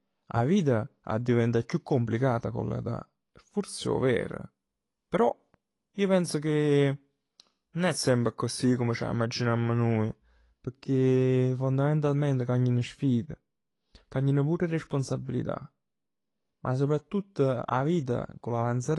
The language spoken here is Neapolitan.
'a vita addivent chiù complicata cu l'età. Forse è over però ij pens che nun è semp accussì comm c'immagginamm nuje. Pecchè fondamentalment cagnan 'e sfide. Cagnan pur 'e responsabilità. Ma soprattutto 'a vita con l'avanzare